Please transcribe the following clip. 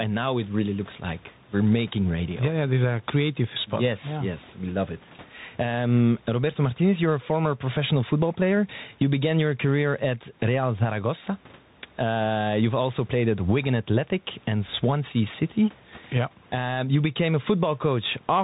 and now it really looks like we're making radio. Yeah, yeah, there's a creative spot. Yes, yeah. yes, we love it. Um, Roberto Martinez, you're a former professional football player. You began your career at Real Zaragoza. Uh, you've also played at Wigan Athletic and Swansea City. Yeah. Um, you became a football coach